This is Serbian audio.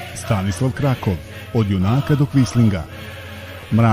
Stanislav Krakov, od junaka do kvislinga, mračne